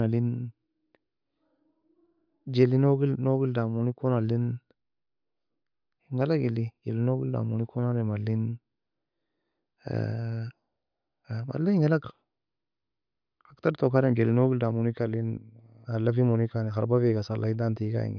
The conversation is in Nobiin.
nalien, jaly nouegel nougeel damonekon alien, englag elin, jely nougeel damoni ekon adem alien, malay enga alagra, akterto adem jely nougeel damonieka alien, ala femonika yani khrbafeika salahin tan teaga